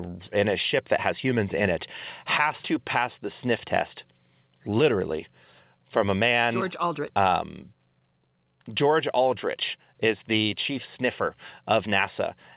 in a ship that has humans in it, has to pass the sniff test, literally from a man George Aldrich. Um, George Aldrich is the chief sniffer of NASA,